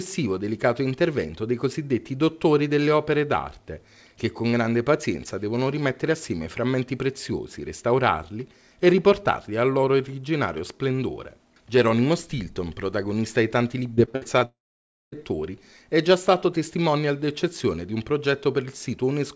successivo delicato intervento dei cosiddetti dottori delle opere d'arte, che con grande pazienza devono rimettere assieme frammenti preziosi, restaurarli e riportarli al loro originario splendore. Geronimo Stilton, protagonista di tanti libri apprezzati lettori, è già stato testimonial d'eccezione di un progetto per il sito UNESCO